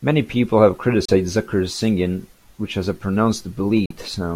Many people have criticized Zucker's singing, which has a pronounced "bleat" sound.